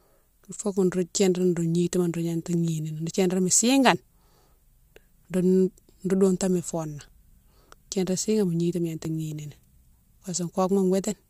Fogo nro thidrine nro gnitima nro gnata gni ni, nro thidrine siganan, nro, nro doutane ifona, thidrine sigane mo gnitima mo gnata gnini ni, parce que kokouma witine.